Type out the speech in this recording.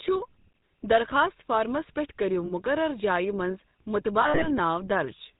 چھ، درخاست فارمَس پٮ۪ٹھ کٔرِو مُقررٕ جایہِ منٛز متبٲدل ناو درٕج ۔